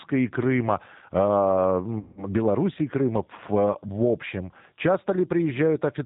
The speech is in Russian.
и Крыма, а, Беларуси и Крыма в, э, в общем? Часто ли приезжают